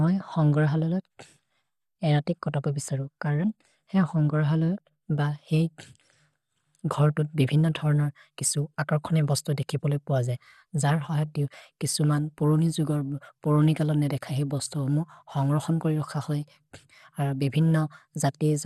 मए होन्गर्हलोलोत् एरते कत पपिसरु। करन् हेअ होन्गर्हलोलोत् ब हेइ घर् दोत् बिभिन धर्नर् किसु अकर्खने बस्तो देखिपोले प्वजे। जहर् हहदिउ किसुमन् पोरोनि जुगर्, पोरोनि कलने देख हेइ बस्तो होमो होन्गर्हलोन् करिओख होइ। अर बिभिन जति,